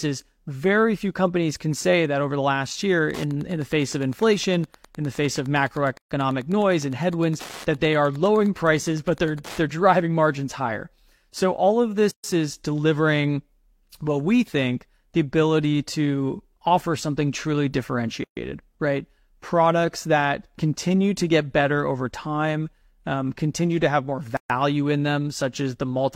very few companies can say that over the last year, in, in the face of inflation, in the face of macroeconomic noise and headwinds, that they are lowering prices, but they're they're driving margins higher. So all of this is delivering what we think the ability to offer something truly differentiated, right? Products that continue to get better over time, um, continue to have more value in them, such as the multi